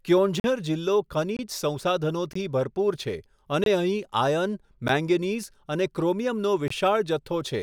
ક્યોંઝર જિલ્લો ખનીજ સંસાધનોથી ભરપૂર છે અને અહીં આયર્ન, મેંગેનીઝ અને ક્રોમિયમનો વિશાળ જથ્થો છે.